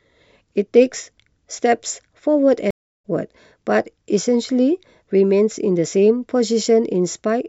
it takes steps forward and backward but essentially remains in the same position in spite